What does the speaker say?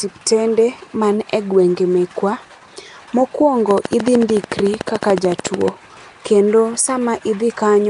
osiptende manie gwenge mekwa, mokuongo idhi ndikri kaka jatuo kendo sama idhi kanyo